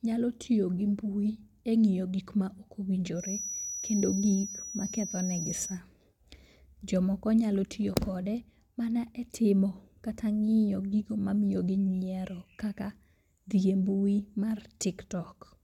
nyalo tiyo gi mbui e ng'iyo gikma ok owinjore kendo gik makethonegi sa. Jomoko nyalo tiyo kode mana e timo kata ng'iyo gigo mamiyogi nyiero kaka dhi e mbui mar TikTok